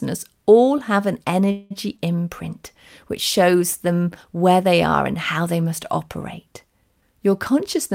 all have an energy imprint which shows them where they are and how they must operate. Your consciousness